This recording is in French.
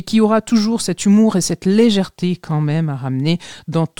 qui aura toujours cet humour et cette légèreté quand même à ramener dans tout